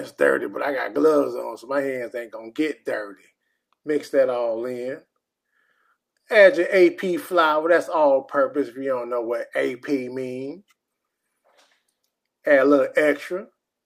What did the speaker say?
dirty, but I got gloves on, so my hands ain't gonna get dirty. Mix that all in. Add your AP flour. That's all purpose if you don't know what AP means. Add a little extra.